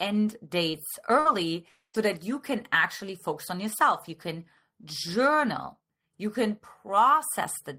end dates early that you can actually focus on yourself. You can journal. You can process the